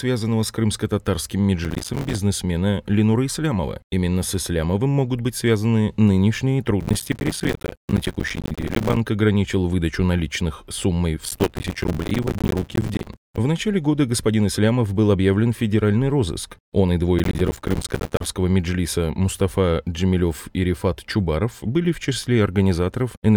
связанного с крымско-татарским меджлисом бизнесмена Ленура Ислямова. Именно с Ислямовым могут быть связаны нынешние трудности «Пересвета». На текущей неделе банк ограничил выдачу наличных суммой в 100 тысяч рублей в одни руки в день. В начале года господин Ислямов был объявлен федеральный розыск. Он и двое лидеров крымско-татарского меджлиса Мустафа Джемилев и Рифат Чубаров были в числе организаторов катализаторов